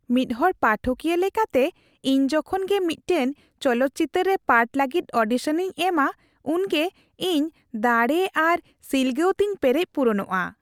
ᱢᱤᱫᱦᱚᱲ ᱯᱟᱴᱷᱚᱠᱤᱭᱟᱹ ᱞᱮᱠᱟᱛᱮ, ᱤᱧ ᱡᱚᱠᱷᱚᱱ ᱜᱮ ᱢᱤᱫᱴᱟᱝ ᱪᱚᱞᱚᱛ ᱪᱤᱛᱟᱹᱨ ᱨᱮ ᱯᱟᱴᱷ ᱞᱟᱹᱜᱤᱫ ᱚᱰᱤᱥᱚᱱ ᱤᱧ ᱮᱢᱟ ᱩᱱᱜᱮ ᱤᱧ ᱫᱟᱲᱮ ᱟᱨ ᱥᱤᱞᱜᱟᱹᱣ ᱛᱤᱧ ᱯᱮᱨᱮᱡ ᱯᱩᱨᱚᱱᱚᱜᱼᱟ ᱾